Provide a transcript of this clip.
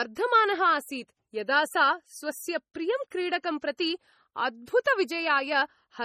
वर्धमानः आसीत्, यदा सा स्वस्य प्रियं क्रीडकम् प्रति अद्भुतविजयाय